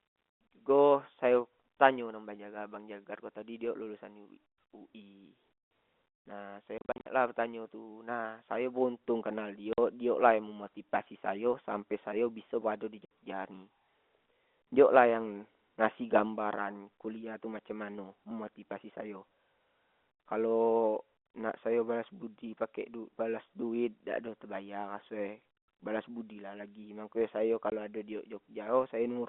Jugo sayo tanyo ke abang jagar, abang jagar ni diok lulusan ui, nah sayo banyak lah betanyo tu, nah sayo beruntung kenal diok, diok lah yang motivasi sayo sampai sayo tibo di jogja ni, diok lah yang ngasih gambaranm kalau kuliah tu macam mano, diok lah yang motivasi sayo kalo nak balsa budi pakai duit balas duit dak terbayar raso e, balas budi lah lagi mako nyo ayo raso nyo e, makonyo kalo ado diok di jogka say nurut